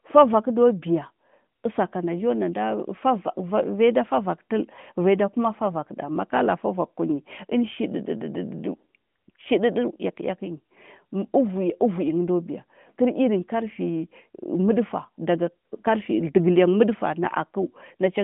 favako do biya ɚsakanda njo na nda fava vavanyi da favakɚ tɚl vanyi da kuma favakɚ ɗa, maka laa favakɚ kunyi ɚnɚ shiɗɚdɚ ɗɚu shiɗɚɗɚu eak-eakɚ nyi ɚvui ɚvu’i ngɚ ndo biya kɚr inn karfi mɚɗɚfa daga karfi dagɚ lyang mɚdɚfa nɚ akɚu na changɚ